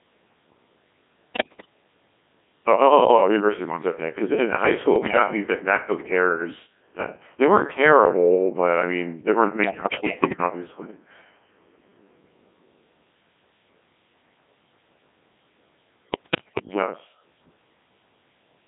Oh, oh, oh, oh, university ones. Okay. Because in high school, we got these like MacBook Airs that they weren't terrible, but I mean, they weren't made for gaming, obviously. Yes.